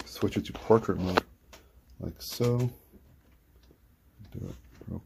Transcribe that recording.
switch it to portrait mode, like so